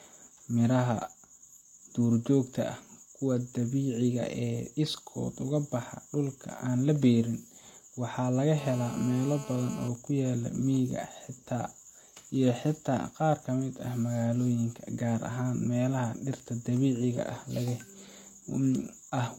miraha duurjoogta ah kuwa dabiiciga ah ee si iskood ah uga baxa dhulka aan la beerin waxa laga helaa meelo badan oo ku yaalla miyiga iyo xataa qaar ka mid ah magaalooyinka, gaar ahaan meelaha dhirta dabiiciga ah